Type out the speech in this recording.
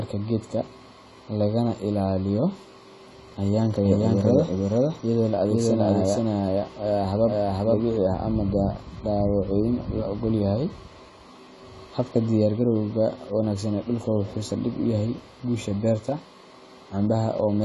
kaarga keetga laga na ilaliyoh cayayanga yaryar oo cudurada eyado la athgsanayah habab dabici aah amah dawooyin la oglyahay habakan diyarkarowga wanagsan kuusha beerta oo